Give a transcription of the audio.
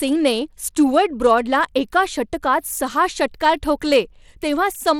सिंगने स्टुअर्ट ब्रॉडला एका षटकात सहा षटकार ठोकले तेव्हा